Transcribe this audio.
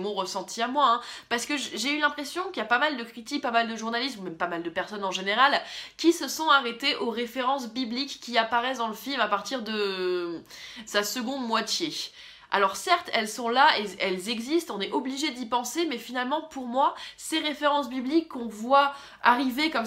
mon ressenti à moi, hein. parce que j'ai eu l'impression qu'il y a pas mal de critiques, pas mal de journalistes, ou même pas mal de personnes en général, qui se sont arrêtés aux références bibliques qui apparaissent dans le film à partir de sa seconde moitié. Alors certes, elles sont là, et elles existent, on est obligé d'y penser, mais finalement, pour moi, ces références bibliques qu'on voit arriver comme